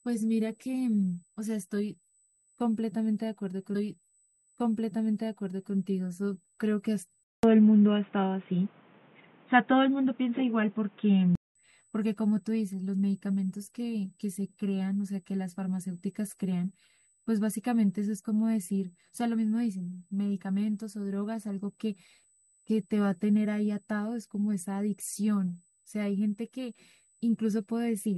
Pues mira que, mm, o sea, estoy completamente de acuerdo contigo. So- creo que es- todo el mundo ha estado así. sea, todo el mundo piensa igual porque, porque como tú dices, los medicamentos que, que se crean, o sea, que las farmacéuticas crean, pues básicamente eso es como decir, o sea, lo mismo dicen, medicamentos o drogas, algo que, que te va a tener ahí atado, es como esa adicción. O sea, hay gente que, incluso puedo decir,